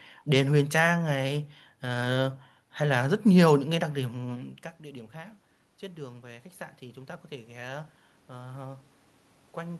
đền Huyền Trang này ờ, hay là rất nhiều những cái đặc điểm các địa điểm khác trên đường về khách sạn thì chúng ta có thể ghé ờ, quanh